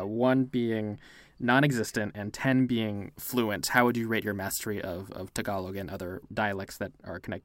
1 being non existent and 10 being fluent, how would you rate your mastery of, of Tagalog and other dialects that are connected